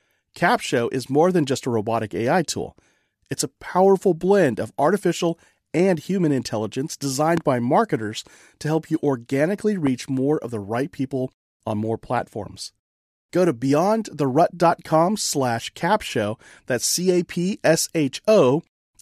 Capsho is more than just a robotic AI tool, it's a powerful blend of artificial and human intelligence designed by marketers to help you organically reach more of the right people on more platforms. Go to beyondtherut.com slash capsho, that's C-A-P-S-H-O,